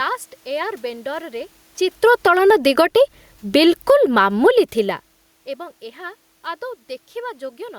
last ଏୟାର୍‌ବେଣ୍ଡର୍‌ରେ ଚିତ୍ରୋତ୍ତୋଳନ ଦିଗଟି ବିଲ୍‌କୁଲ୍ ମାମୁଲି ଥିଲା, ଏବଂ ଏହା ଆଦୌ ଦେଖିବା ଯୋଗ୍ୟ